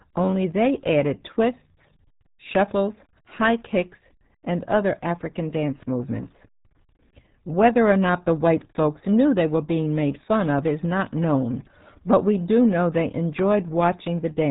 Only they added twists, shuffles, high kicks, and other African dance movements. Whether or not the white folks knew they were being made fun of is not known, but we do know they enjoyed watching the